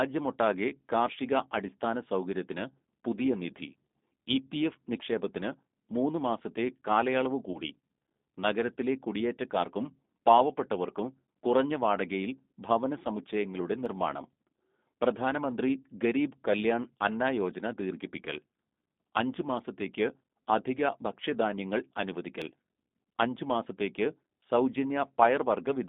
രാജ്യമൊട്ടാകെ കാര്‍ഷിക അടിസ്ഥാനസൗകര്യത്തിന് പുതിയ നിധി, ഇപിഎഫ് നിക്ഷേപത്തിന് മൂന്നു മാസത്തെ കാലയളവുകൂടി, നഗരത്തിലെ കുടിയേറ്റക്കാര്‍ക്കും പാവപ്പെട്ടവര്‍ക്കും കുറഞ്ഞ വാടകയില്‍ ഭവന സമുച്ചയങ്ങളുടെ നിര്‍മ്മാണം, പ്രധാനമന്ത്രി ഗരീബ് കല്യാണ്‍ അന്ന യോജന ദീര്‍ഘിപ്പിക്കല്‍, അഞ്ച് മാസത്തേക്ക് അധിക ഭക്ഷ്യധാന്യങ്ങള്‍ അനുവദിക്കല്‍, അഞ്ച് മാസത്തേക്ക് സൗജന്യ പയർവർഗ്ഗ